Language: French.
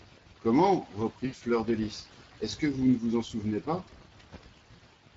Comment ! reprit Fleur-de-Lys ; est-ce que vous ne vous souvenez pas ?…